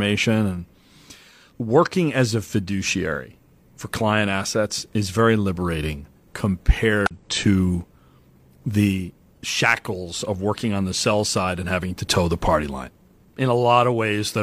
information. And working as a fiduciary for client assets is very liberating compared to the shackles of working on the sell side and having to toe the party line in a lot of ways that